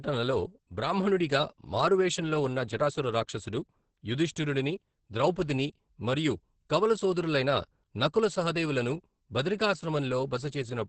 సంఘటనలో, బ్రాహ్మణుడిగా మారువేషంలో ఉన్న జటాసుర రాక్షసుడు, యుధిష్ఠిరుడుని, ద్రౌపదిని మరియు కవల సోదరులైన నకుల, సహదేవులను బదరికాశ్రమంలో బస చేసినప్పుడు